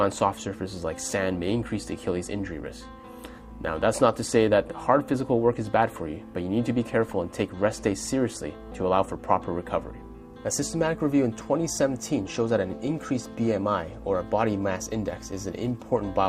on soft surfaces like sand may increase the Achilles injury risk. Now that's not to say that hard physical work is bad for you, but you need to be careful and take rest days seriously to allow for proper recovery. A systematic review in 2017 shows that an increased BMI, or a body mass index, is an important